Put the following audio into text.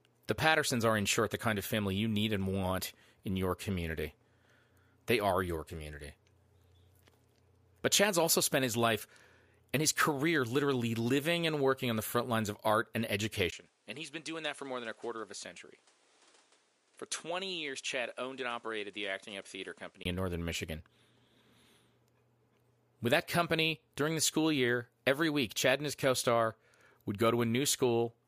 The Pattersons are, in short, the kind of family you need and want in your community. They are your community. But Chad's also spent his life and his career literally living and working on the front lines of art and education. And he's been doing that for more than a quarter of a century. For 20 years, Chad owned and operated the Acting Up Theater Company in northern Michigan. With that company, during the school year, every week, Chad and his co star would go to a new school